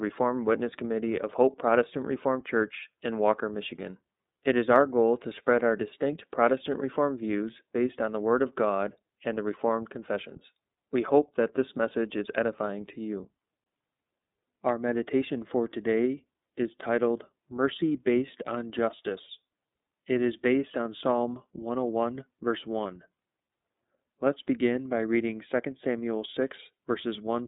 Reformed Witness Committee of Hope Protestant Reformed Church in Walker, Michigan. It is our goal to spread our distinct Protestant Reformed views based on the Word of God and the Reformed confessions. We hope that this message is edifying to you. Our meditation for today is titled Mercy Based on Justice. It is based on Psalm 101, verse 1. Let's begin by reading 2 Samuel 6, verses 1